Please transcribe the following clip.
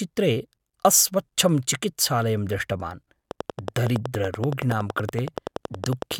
अस्वच्छं चिकित्सालयं दृष्टवान्, दरिद्ररोगिणां कृते